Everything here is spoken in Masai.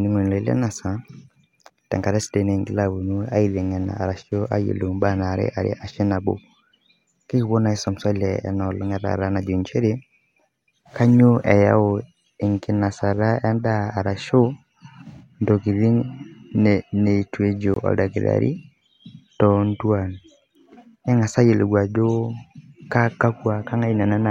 olainining'oni lai le ena saa, tenakata sidia nikigira aponu aitengena arashu ayiolou imbaa naara are ashu nabo, ekipuo naa aisim esuali e enakata najo inchere kanyio eyau enkinasata endaa arashu ntokitin neitu ejo oldakitari too ntuan. Nikingas ayiolou ajo kakwa kengai nena